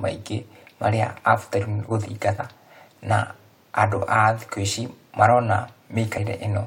maingĩ marĩa abatairwo nĩ gũthingata na andũ a thikũ ici marona mĩikarĩre ĩno